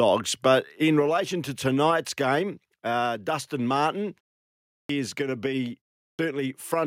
Bulldogs. But in relation to tonight's game, uh, Dustin Martin is going to be certainly front